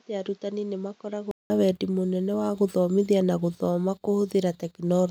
atĩ arutani nĩ makoragwo na wendi mũnene wa gũthomithia na gũthoma kũhũthĩra tekinoronjĩ